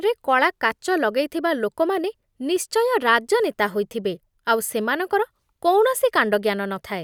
କଳା କାଚ ଲଗେଇଥିବା ଲୋକମାନେ ନିଶ୍ଚୟ ରାଜନେତା ହୋଇଥିବେ ଆଉ ସେମାନଙ୍କର କୌଣସି କାଣ୍ଡଜ୍ଞାନ ନଥାଏ।